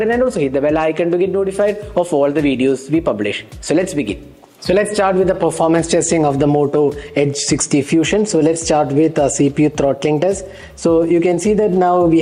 button and also hit the bell icon to get notified of all the videos we publish. So let's begin. So let's start with the performance testing of the Moto Edge 60 Fusion. So let's start with a CPU throttling test. So you can see that now we